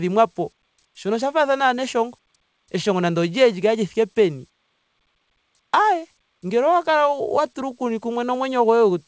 dhimwapo. shono osha faathana ashike neshongo. eshongo nenge liye li thike peni ayee ngele owa kala wa tula uukumwe kumwe nomwenyo goye wegu